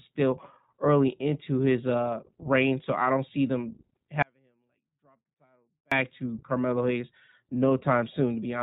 still early into his uh reign. So I don't see them having back to Carmelo Hayes no time soon, to be